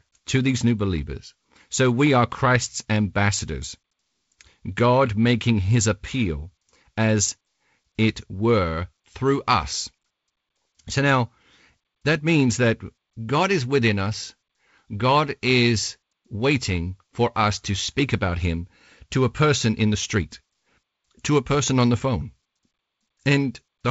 to these new believers. So we are Christ's ambassadors, God making his appeal, as it were, through us. So now, that means that God is within us. God is waiting for us to speak about him to a person in the street, to a person on the phone. And the